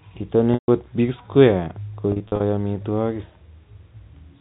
Itoni ngot Big Square koitoi amitwogik